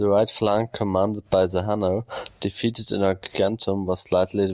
right flank commanded by the Hanno defeated in Agrigentum was slightly